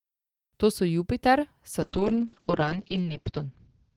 To so Jupiter, Saturn, Uran in Neptun.